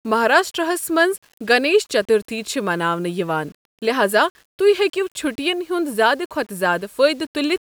مہاراشٹرا ہَس مَنٛز گنیش چترتھی چھِ مناونہٕ یِوان، لہذا تُہۍ ہیٚکِو چھُٹیَن ہُنٛد زیادٕ کھوتہٕ زیادٕ فٲیدٕ تُلِتھ